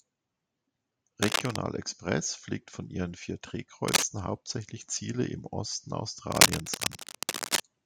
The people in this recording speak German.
Regional Express fliegt von ihren vier Drehkreuzen hauptsächlich Ziele im Osten Australiens an.